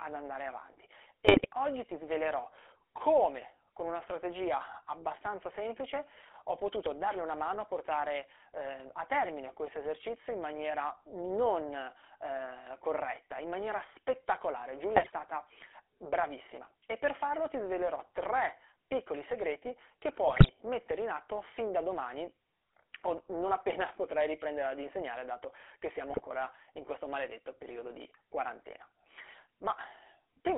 ad andare avanti e oggi ti svelerò come con una strategia abbastanza semplice ho potuto darle una mano a portare eh, a termine questo esercizio in maniera non eh, corretta, in maniera spettacolare. Giulia è stata bravissima e per farlo ti svelerò tre piccoli segreti che puoi mettere in atto fin da domani o non appena potrai riprendere ad insegnare dato che siamo ancora in questo maledetto periodo di quarantena. Ma prima